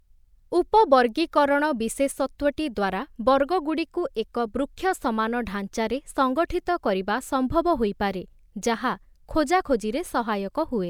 ଉପବର୍ଗୀକରଣ ବିଶେଷତ୍ଵଟି ଦ୍ଵାରା ବର୍ଗଗୁଡ଼ିକୁ ଏକ ବୃକ୍ଷ ସମାନ ଢାଞ୍ଚାରେ ସଂଗଠିତ କରିବା ସମ୍ଭବ ହୋଇପାରେ, ଯାହା ଖୋଜାଖୋଜିରେ ସହାୟକ ହୁଏ